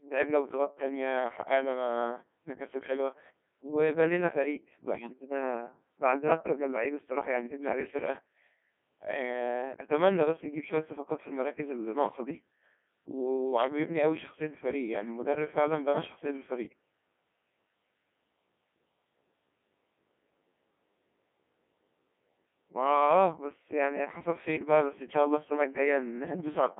لعبنا بطولات تانية حققنا ما- مكاسب حلوة وبنينا فريق بقى عندنا بقى عندنا اكتر من لعيب الصراحة يعني تبني عليه الفرقة آه اتمنى بس نجيب شوية صفقات في المراكز اللي ناقصة دي وعجبني قوي شخصية الفريق يعني المدرب فعلا بنى شخصية للفريق ما اه بس يعني حصل خير بقى بس ان شاء الله السنة الجاية ندوس على